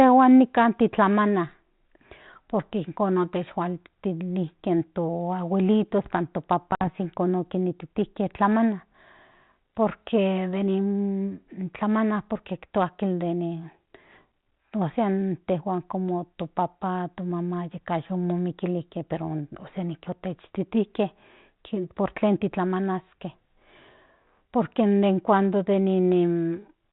tejuan nikan titlamana porque ijkon tejuan titliken tu agüelitos tan tu papás ijkon kinititike titlamana porque de nin titlamana porque toa ijkin de nin osea en tejuan como to papán tu mamán yeka y ikilike pero osea niki otech titike por tlen titlamanaske porque den den cuando de nin